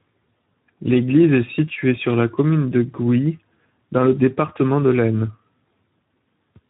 L'église est située sur la commune de Gouy, dans le département de l'Aisne.